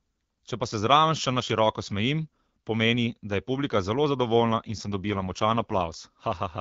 Če pa se zraven še na široko smejim, pomeni, da je publika zelo zadovoljna in sem dobila močan aplavz, hahaha!